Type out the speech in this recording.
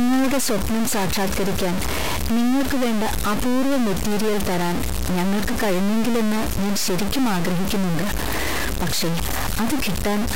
നിങ്ങളുടെ സ്വപ്നം സാക്ഷാത്കരിക്കാൻ നിങ്ങൾക്കു വേണ്ട അപൂർവ മെറ്റീരിയൽ തരാൻ ഞങ്ങൾക്ക് കഴിഞ്ഞെങ്കിലെന്നു ഞാൻ ശരിക്കും ആഗ്രഹിക്കുന്നുണ്ട് , പക്ഷേ അത് കിട്ടാൻ